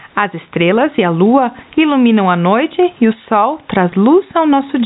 As estrelas e a lua iluminam a noite e o sol traz luz ao nosso